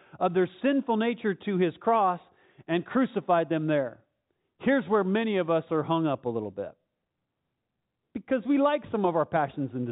of their sinful nature to his cross and crucified them there. Here's where many of us are hung up a little bit because we like some of our passions and